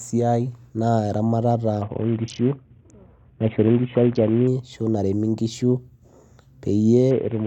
siai naa eramatata onkishu naishori inkishu olchani ashu naremi inkishu peyie etumoki